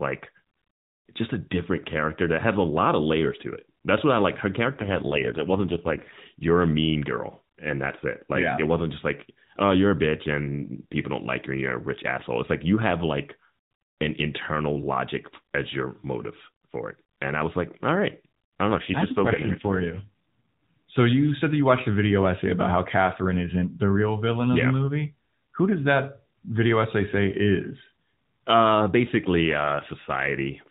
like just a different character that has a lot of layers to it. That's what I like. Her character had layers. It wasn't just like you're a mean girl and that's it. Like yeah. it wasn't just like oh you're a bitch and people don't like you and you're a rich asshole. It's like you have like an internal logic as your motive for it. And I was like, all right, I don't know. She's I just so good. Question for you. So you said that you watched a video essay about how Kathryn isn't the real villain of yeah. the movie. Who does that video essay say is? Uh, basically, uh, society